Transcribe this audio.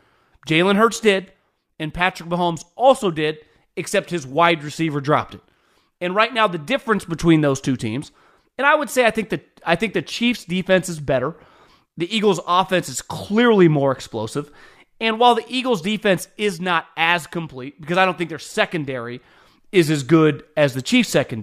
Jalen Hurts did and Patrick Mahomes also did, except his wide receiver dropped it. And right now, the difference between those two teams, and I would say I think the I think the Chiefs' defense is better. The Eagles' offense is clearly more explosive. And while the Eagles' defense is not as complete, because I don't think their secondary is as good as the Chiefs' secondary,